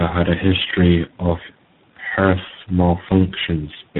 had a history of hearth malfunctons,